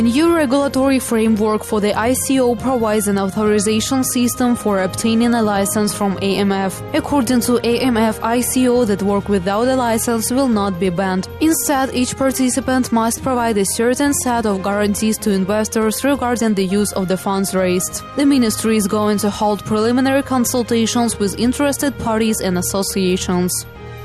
new regulatory framework for the ICO NGO provides an authorization system for obtaining a license from AMF. According to AMF ICO that work without a license will not be banned. Instead, each participant must provide a certain set of guarantees to investors regarding the use of the funds raised. The ministry is going to hold preliminary consultations with interested parties and associations.